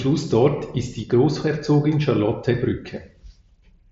Fluss dort ist die Großherzogin-Charlotte-Brücke.